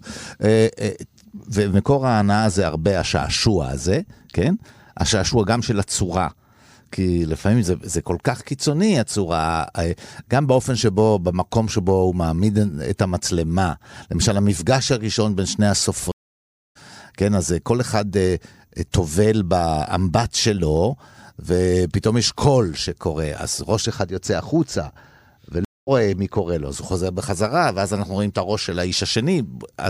אה, אה, ומקור ההנאה זה הרבה השעשוע הזה, כן? השעשוע גם של הצורה. כי לפעמים זה, זה כל כך קיצוני, הצורה, אה, גם באופן שבו, במקום שבו הוא מעמיד את המצלמה. למשל, המפגש הראשון בין שני הסופרים. כן, אז אה, כל אחד אה, טובל באמבט שלו, ופתאום יש קול שקורה, אז ראש אחד יוצא החוצה. ולא רואה מי קורא לו, אז הוא חוזר בחזרה, ואז אנחנו רואים את הראש של האיש השני, אז,